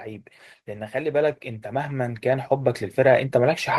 لعيب لان خلي بالك انت مهما كان حبك للفرقه انت مالكش حق ان